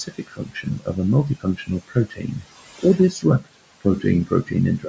specific function of a multifunctional protein or disrupt protein-protein